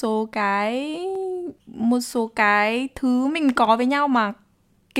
số cái một số cái thứ mình có với nhau mà